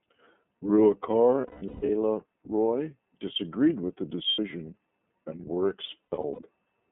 Ruikar and Leela Roy disagreed with the decision, and were expelled.